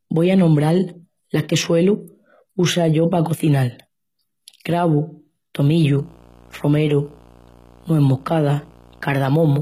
Voi a nombral las que suelu usal yo pa cozinal: cravu, tomillu, romeru, nues moscada, cardamomu,